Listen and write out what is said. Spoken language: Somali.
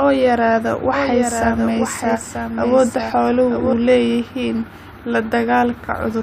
oo yaraada waxay saamaysaa awoodda xooluhu u leeyihiin la dagaalanka